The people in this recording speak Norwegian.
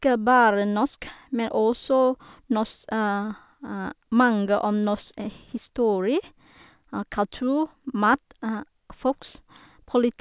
bare norsk, men også nors mange om norsk historie, kultur, mat, folk, politikk